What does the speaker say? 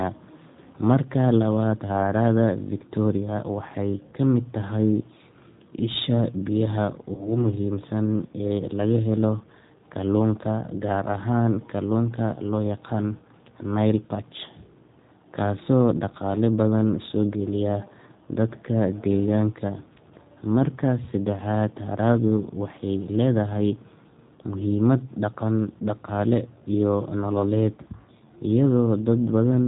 marka lawad harada Victoria waaxey ka mid taahay iisha biyaha ugu muhim saan ee laga helo kalunka gar ahaan kalunka lo yaqaan Nile Perch kaaso daqala badaan so giliya dadka degaanka marka sedaaxad harada waxey ledahay muhimad daqale iyo nololed iyadho daad badan